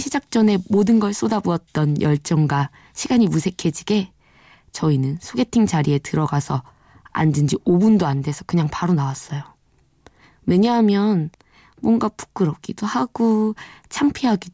시작 전에 모든 걸 쏟아부었던 열정과 시간이 무색해지게 저희는 소개팅 자리에 들어가서 앉은 지 5분도 안 돼서 그냥 바로 나왔어요. 왜냐하면 뭔가 부끄럽기도 하고 창피하기도